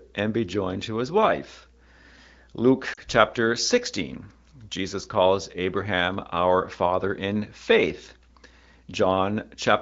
and be joined to his wife. Luke chapter 16. Jesus calls Abraham our father in faith. John chapter